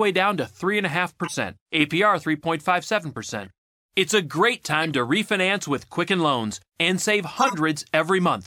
way down to 3.5%, APR 3.57%. It's a great time to refinance with Quicken Loans and save hundreds every month.